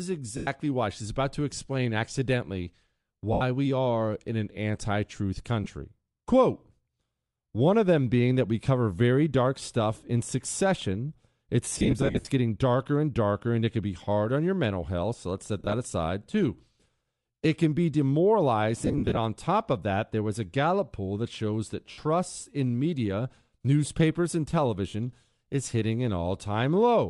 is exactly why she's about to explain accidentally why we are in an anti-truth country. Quote one of them being that we cover very dark stuff in succession. It seems like it's getting darker and darker, and it could be hard on your mental health. So let's set that aside. too. it can be demoralizing that on top of that, there was a Gallup poll that shows that trust in media, newspapers, and television is hitting an all time low.